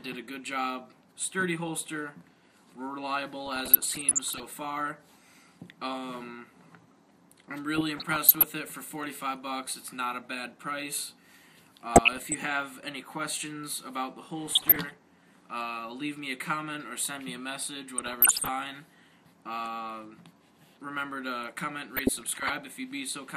did a good job sturdy holster, reliable as it seems so far. Um, I'm really impressed with it for 45 bucks. It's not a bad price. Uh, if you have any questions about the holster, uh, leave me a comment or send me a message, whatever's fine. Uh, remember to comment, read, subscribe if you'd be so